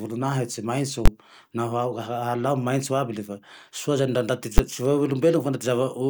vononahitsy maintso. Naho ala ao maintso agne sao zay ndraty tsy zavao olombelogne fa ty zavao